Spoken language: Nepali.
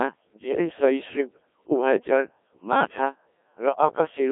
धेरै सरीसृप, उभयचर, माछा र